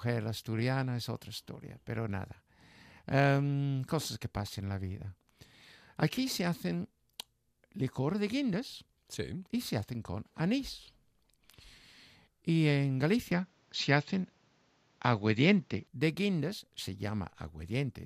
mujer asturiana, es otra historia, pero nada. Em, cosas que pasan en la vida. Aquí se hacen licor de guindas y se hacen con anís. Y en Galicia se hacen aguardiente de guindas, se llama aguardiente